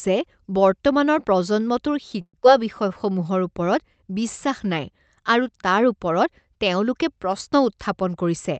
যে বৰ্তমানৰ প্ৰজন্মটোৰ শিকোৱা বিষয়সমূহৰ ওপৰত বিশ্বাস নাই আৰু তাৰ ওপৰত তেওঁলোকে প্ৰশ্ন উত্থাপন কৰিছে।